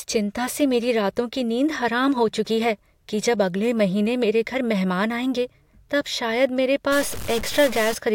चिंता से मेरी रातों की नींद हराम हो चुकी है कि जब अगले महीने मेरे घर मेहमान आएँगे तब शायद मेरे पास एक्स्ट्रा गैस